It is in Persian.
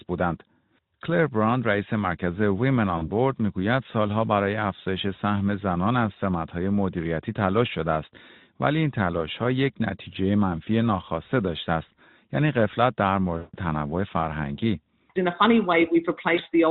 بودند. کلر براند رئیس مرکز ویمن آن بورد میگوید سالها برای افزایش سهم زنان از سمتهای مدیریتی تلاش شده است ولی این تلاش ها یک نتیجه منفی ناخواسته داشته است یعنی قفلت در مورد تنوع فرهنگی in a funny way, we've replaced the